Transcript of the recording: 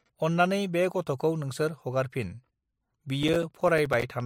अन्नानै बे गथखौ नोंसोर हगारफिन बियो फरायबाय